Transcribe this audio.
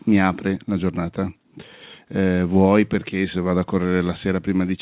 mi apre la giornata eh, vuoi perché se vado a correre la sera prima di